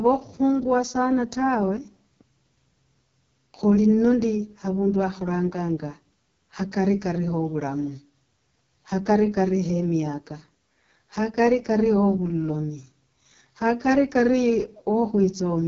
avokhungwa sana tawe khuli nondi avundu ha khulanganga akarikari ho vulamu, akarikari ho wokhuitsamia